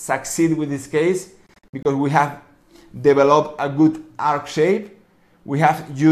succeed with this case because we have developed a good arc shape, we have